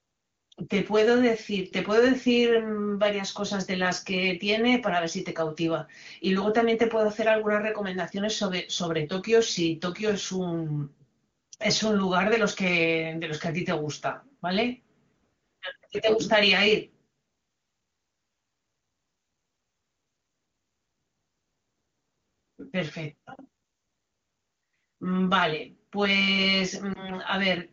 te puedo decir, te puedo decir mm, varias cosas de las que tiene para ver si te cautiva. Y luego también te puedo hacer algunas recomendaciones sobre, sobre Tokio, si Tokio es un, es un lugar de los que, de los que a ti te gusta, ¿vale? Si te gustaría ir, Mm, Vale, pues mm, a ver,